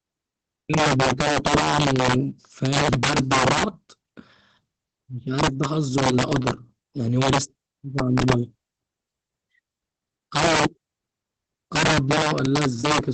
جمد مكانه طبعا وفاهم برد ورعد مش عارف ده حظ ولا قدر يعني هو لسه على الموبايل قام قرب منها وقال لها ازيك يا